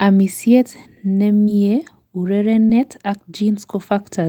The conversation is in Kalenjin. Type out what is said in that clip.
amisiet nemie, urererenet ak genes ko factors